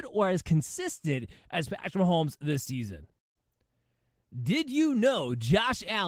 or as consistent as Patrick Mahomes this season. Did you know Josh Allen